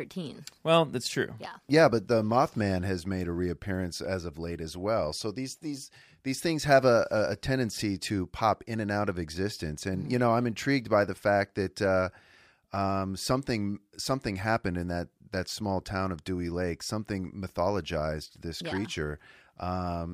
2013. Well, that's true. Yeah. Yeah, but the Mothman has made a reappearance as of late as well. So these these these things have a, a, a tendency to pop in and out of existence. And mm-hmm. you know, I'm intrigued by the fact that uh, um, something something happened in that that small town of Dewey Lake. Something mythologized this Yeah. creature. Um,